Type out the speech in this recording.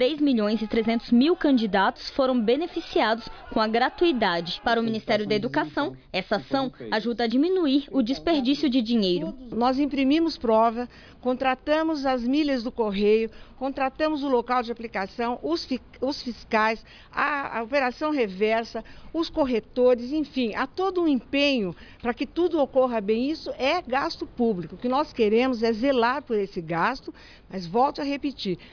3 milhões e 300 mil candidatos foram beneficiados com a gratuidade. Para o Ministério da Educação, então, essa então, ação ajuda a diminuir o desperdício de dinheiro. Nós imprimimos prova, contratamos as milhas do correio, contratamos o local de aplicação, os, os fiscais, a, a operação reversa, os corretores, enfim, há todo um empenho para que tudo ocorra bem. Isso é gasto público. O que nós queremos é zelar por esse gasto, mas volto a repetir,